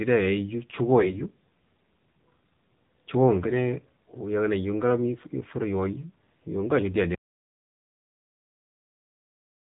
yayiju chugaiju chuga ugu kune yagunaiju nguran ifur ima yayiju yo ngayo di alliganma